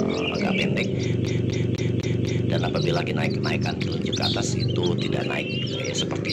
uh, agak pendek dan apabila lagi naik naikkan telunjuk ke atas itu tidak naik eh, seperti